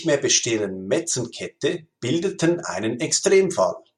mehr bestehenden Metzen-Kette bildeten einen Extremfall.